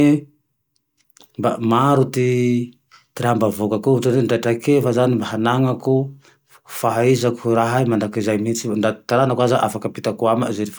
Mba maro ty raha mba avôkake eo, hotrany hoe tra- trakefa zane mba ananako, fahaizako raha iny mandrakizay mihintsiny. Dra ty taranako aza afaky ampitako amae izay